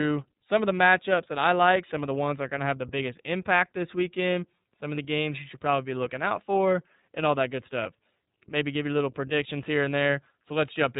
some of the matchups that I like, some of the ones that are going to have the biggest impact this weekend, some of the games you should probably be looking out for, and all that good stuff. Maybe give you little predictions here and there. So let's jump